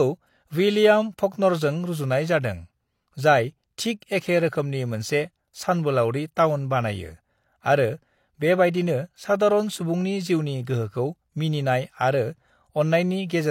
William फकनरजों रुजुनाय जादों, जाय थिक एखे रोखोमनि मोनसे सानबोलावरि टाउन बानायो आरो बेबायदिनो सादारन सुबुंनि जिउनि गोहोखौ मिनिनाय आरो अननायनि